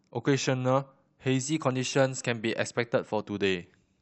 occasional hazy conditions can be expected for today